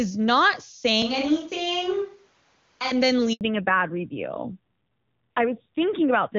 is not saying anything and then leaving a bad review. I was thinking about